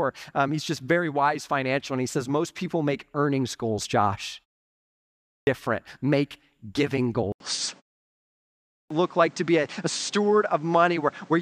Um, he's just very wise financial, and he says, Most people make earnings goals, Josh. different, make giving goals. look like to be a, a steward of money where, where